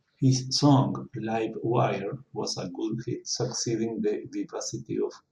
His song "Live Wire" was a good hit succeeding the vivacity of